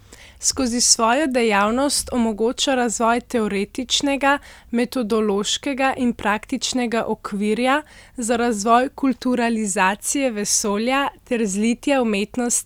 Skozi svojo dejavnost omogoča razvoj teoretičnega, metodološkega in praktičnega okvirja za razvoj kulturalizacije vesolja ter zlitja umetnosti